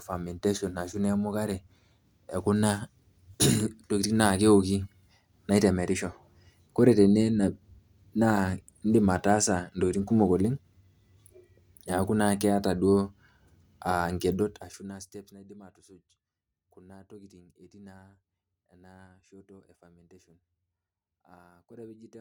famentashon emukare ookuna atokinting naaoki naitemerisho, ore tene naa indim ataasa ntokiting kumok oleng ,neeku naa keeta duo nkedot ashu steps nidim aatushuj Kuna tokiting etii naa enashoto efamentation. naa ore pee ijo